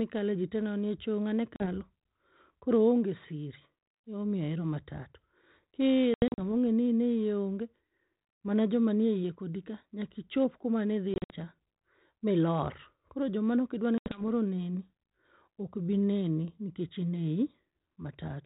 mikale ji tee neno ni 'e cho ng'ane kalo'. Koro oonge siri. Emomiyo ahero matatu. Kiidhe, ng'ama ong'eyo ni in e iye onge, mana joma ni eiye kodi ka. Nyaka ichop kuma nidhie cha milor. Koro joma nokidwa ni samoro oneni, okbi neni nikech in ei matatu.